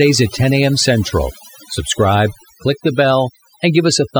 at 10 a.m. Central. Subscribe, click the bell, and give us a